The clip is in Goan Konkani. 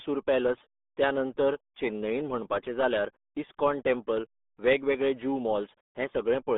पॅलस त्या नंतर चेन्नईन म्हणपाचें जाल्यार इस्कॉन टॅम्पल वेगवेगळे जू मॉल्स हें सगळें